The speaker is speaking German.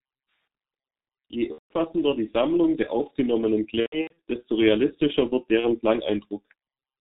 Je umfassender die Sammlung der aufgenommenen Klänge, desto realistischer wird deren Klangeindruck.